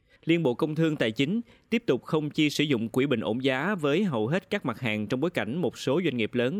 Liên Bộ Công Thương Tài chính tiếp tục không chi sử dụng quỹ bình ổn giá với hầu hết các mặt hàng trong bối cảnh một số doanh nghiệp lớn